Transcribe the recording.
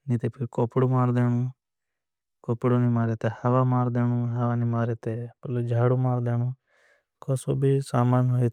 नीथे पिर कोपड़ों। मार देन कोपड़ों नी मारें ते हावा मार देन हावा नी मारें ते पिर। जाड़ों मार देन कौसो भी सामान होई